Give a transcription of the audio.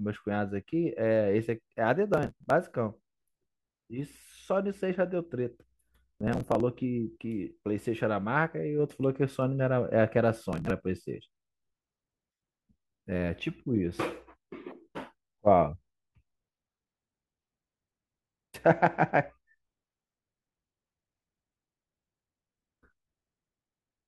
meus cunhados aqui, é, esse aqui é a dedanha, basicão. E só nisso aí já deu treta. né? Um falou que, que PlayStation era marca e outro falou que a Sony não era, é, que era Sony, não era PlayStation. É, tipo isso. Qual?